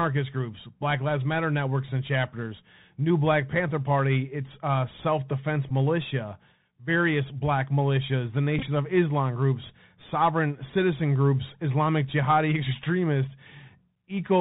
anarchist groups, Black Lives Matter networks and chapters, New Black Panther Party, its uh, self defense militia, various black militias, the Nation of Islam groups, sovereign citizen groups, Islamic jihadi extremists, eco